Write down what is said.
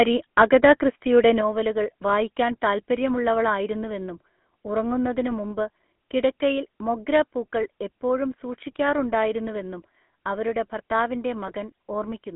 Agatha ക്രിസ്റ്റിയുടെ നോവലുകൾ വായിക്കാൻ താൽപ്പര്യമുള്ളവളായിരുന്നുവെന്നും ഉറങ്ങുന്നതിനുമുമ്പ് കിടക്കയിൽ മൊഗ്ര പൂക്കൾ എപ്പോഴും സൂക്ഷിക്കാറുണ്ടായിരുന്നുവെന്നും അവരുടെ ഭര്‍ത്താവിന്‍റെ മകന്‍ ഓർമ്മിക്കുന്നു.